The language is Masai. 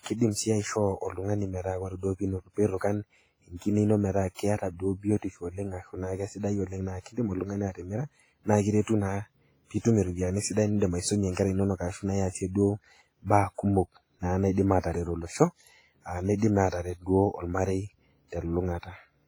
keidim sii aishoo oltung'ani metaa ore duo pii irukan enkine ino metaa keata duo biotisho oleng ashu naa kesidai oleng naa keidim oltung'ani atimira naa kiretu naa peitum iropiani sidan niindim aisomie inkerra inono ashu naa iasie duo kulie baa kumok naa naidim ataret olosho, neidim naa ataret olmarei telulung'ata.